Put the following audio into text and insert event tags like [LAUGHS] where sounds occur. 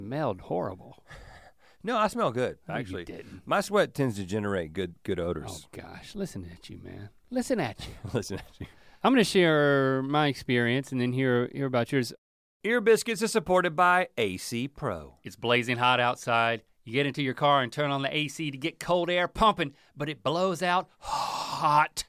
smelled horrible. [LAUGHS] no, I smell good. No, actually, my sweat tends to generate good good odors. Oh gosh, listen at you, man. Listen at you. [LAUGHS] listen at you. I'm gonna share my experience and then hear hear about yours. Ear Biscuits is supported by AC Pro. It's blazing hot outside. You get into your car and turn on the AC to get cold air pumping, but it blows out hot